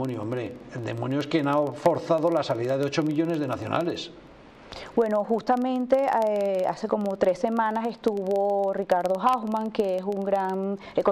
demonio, hombre. El demonio es quien ha forzado la salida de 8 millones de nacionales. Bueno, justamente eh, hace como tres semanas estuvo Ricardo Hausman, que es un gran